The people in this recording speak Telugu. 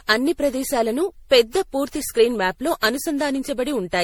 అన్ని ప్రదేశాలను పెద్ద పూర్తి స్క్రీన్ మ్యాప్లో అనుసంధానించబడి ఉంటాయి.